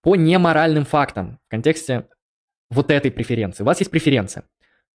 по неморальным фактам в контексте вот этой преференции. У вас есть преференция.